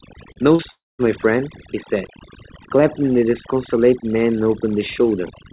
"Nonsense, my friend," he said, clapping the disconsolate man upon the shoulder.